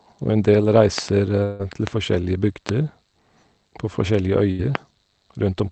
Og en del reiser til forskjellige bygder på forskjellige øyer rundt